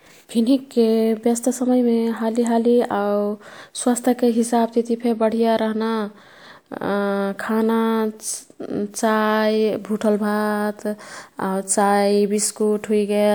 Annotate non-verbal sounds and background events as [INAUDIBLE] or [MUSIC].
भिन्हिकके ब्यस्त समयमे हालीहाली आऊ स्वस्थके हिसाबतितिफे बढिया रह्ना [HESITATION] खाना [UNINTELLIGIBLE] चाई, भुठल भात, आऊ चाई बिस्कुट हुइगेल